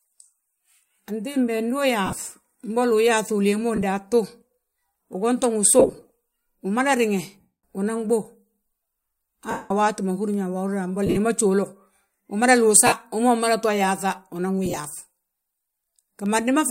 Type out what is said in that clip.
Antimbi he ndu uyaaŧ, mbolo uyaaŧu uléeyi ma daatu, ugonton usów. Umada riŋe, unan ɓuw, hana a waati ma húrin yaa mbol léeyi ma jolow; Umada luusa, wi ma umada to yaaŧa unan wu yaaŧ, gimandi ma